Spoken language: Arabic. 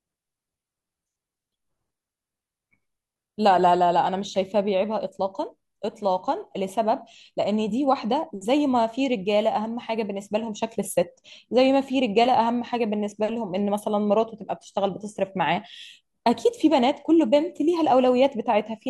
لا لا لا لا انا مش شايفاه بيعيبها اطلاقا اطلاقا لسبب لان دي واحده زي ما في رجاله اهم حاجه بالنسبه لهم شكل الست زي ما في رجاله اهم حاجه بالنسبه لهم ان مثلا مراته تبقى بتشتغل بتصرف معاه اكيد في بنات كل بنت ليها الاولويات بتاعتها في